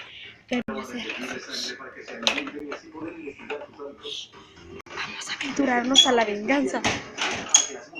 Pero va a Vamos a aventurarnos a la venganza.